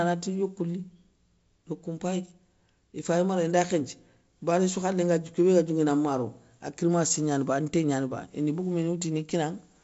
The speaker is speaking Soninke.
ati yokou li, yokou mpay ké, ifay mara inda khénthié, bané sou khalé nga tou kébé ga dioguina maroŋa, a kirmassi gnani ba, an nté gnaniba, ini bogoumé ini woutou ini kinaŋa,